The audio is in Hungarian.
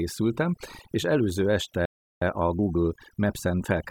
készültem, és előző este a Google Maps-en felkerestem